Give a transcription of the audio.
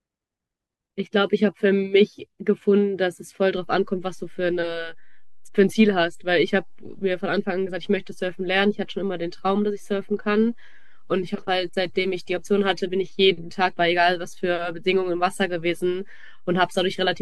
Ich glaube, ich habe für mich gefunden, dass es voll drauf ankommt, was du für eine, für ein Ziel hast. Weil ich habe mir von Anfang an gesagt, ich möchte surfen lernen. Ich hatte schon immer den Traum, dass ich surfen kann. Und ich habe halt, seitdem ich die Option hatte, bin ich jeden Tag bei egal was für Bedingungen im Wasser gewesen und habe es dadurch relativ